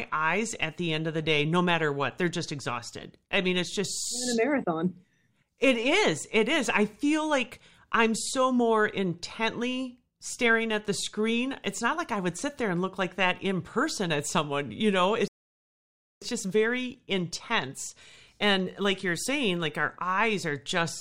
eyes at the end of the day, no matter what, they're just exhausted. I mean, it's just in a marathon. It is. It is. I feel like I'm so more intently staring at the screen. It's not like I would sit there and look like that in person at someone, you know, it's just very intense. And like you're saying, like our eyes are just